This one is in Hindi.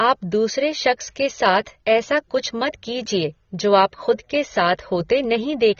आप दूसरे शख्स के साथ ऐसा कुछ मत कीजिए जो आप खुद के साथ होते नहीं